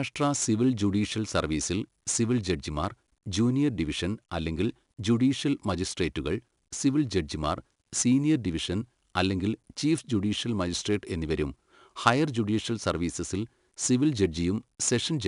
civil judicial സർവീസിൽ civil ജഡ്ജിമാർ, junior division, അല്ലെങ്കിൽ ജുഡീഷ്യൽ മജിസ്ട്രേറ്റുകൾ, സിവിൽ ജഡ്ജിമാർ, സീനിയർ ഡിവിഷൻ, അല്ലെങ്കിൽ ചീഫ് ജുഡീഷ്യൽ മജിസ്ട്രേറ്റ് എന്നിവരും ഹയർ ജുഡീഷ്യൽ സർവീസസിൽ സിവിൽ ജഡ്ജിയും സെഷൻ